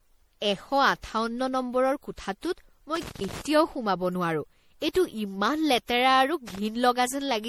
এশ আঠাৱন্ন নম্বৰৰ কোঠাটোত মই কেতিয়াও সোমাব নোৱাৰোঁ এইটো ইমান লেতেৰা আৰু ঘিণ লগা যেন